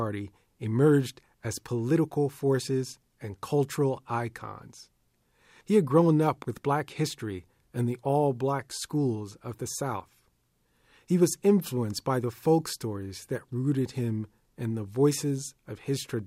Party emerged as political forces and cultural icons. He had grown up with black history and the all black schools of the South. He was influenced by the folk stories that rooted him in the voices of his